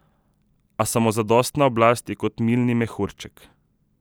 A samozadostna oblast je kot milni mehurček.